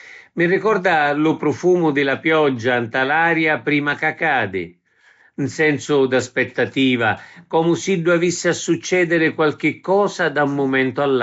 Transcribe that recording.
mi ricorda lu prufumu di la pioggia nta l’aria prima ca cadi. ‘N sensu d’aspittativa comu siddu avissi a succediri qualchi cosa da ‘n mumentu